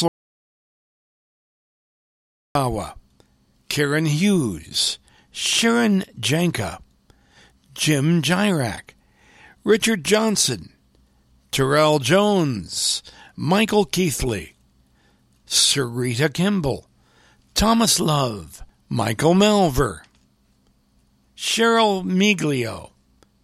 Hasselrud, Hirakawa, Karen Hughes, Sharon Janka, Jim Gyrak, Richard Johnson, Terrell Jones, Michael Keithley, Sarita Kimball, Thomas Love, Michael Melver, Cheryl Miglio,